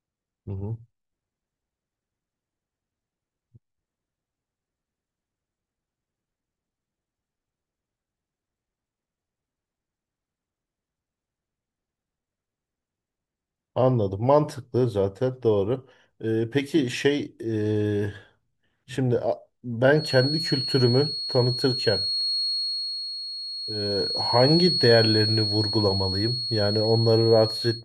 Hı hı. Anladım. Mantıklı zaten doğru. E, peki şey e, şimdi a- ben kendi kültürümü tanıtırken Ee, hangi değerlerini vurgulamalıyım? Yani onları rahatsız